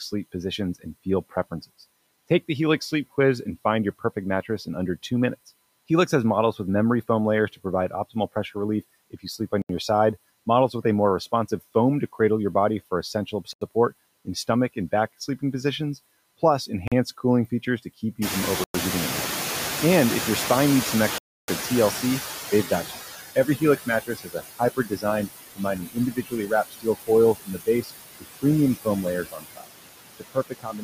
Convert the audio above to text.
sleep positions and feel preferences. Take the Helix sleep quiz and find your perfect mattress in under two minutes. Helix has models with memory foam layers to provide optimal pressure relief if you sleep on your side, models with a more responsive foam to cradle your body for essential support in stomach and back sleeping positions, plus enhanced cooling features to keep you from overheating at night. And if your spine needs some extra TLC, they've got you. Every Helix mattress has a hybrid design combining individually wrapped steel coils in the base with premium foam layers on top. It's the perfect combination